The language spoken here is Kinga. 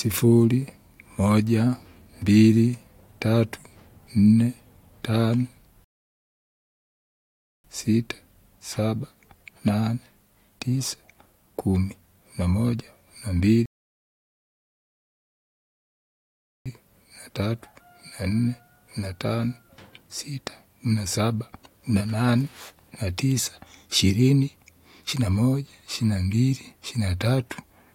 sifuri, moja, mbili, tatu, nne, tano, sita, saba, nane, tisa, kumi, namoja, nambili, natatu, nanne, natano, natano, sita, kumi nasaba, kumi nanane, natisa, ishirini, ishina moja, ishina mbili, ishina tatu,